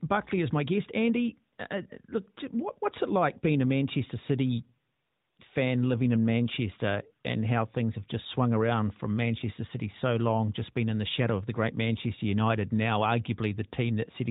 Buckley is my guest. Andy, uh, uh look, what, what's it like being a Manchester City fan living in Manchester and how things have just swung around from Manchester City so long, just been in the shadow of the great Manchester United, now arguably the team that's setting